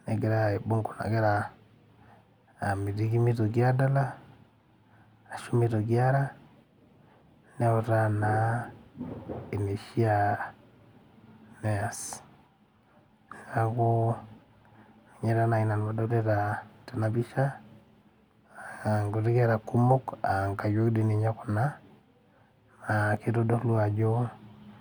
egira aibung kuna kera amitiki mitoki adala ashu mitoki aara neutaa naa enishia neyas niaku ninye taa naaji nanu adolta tena pisha naa nkuti kera kumok ankayiok dii ninye kuna naa kitodolu ajo